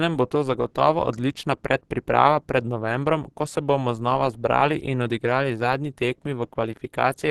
bo to zagotovo odlična predpriprava pred novembrom, ko se bomo znova zbrali in odigrali zadnji tekmi v kvalifikacijah